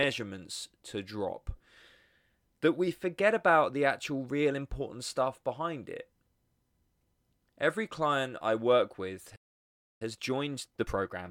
measurements to drop, that we forget about the actual real important stuff behind it. Every client I work with has joined the program,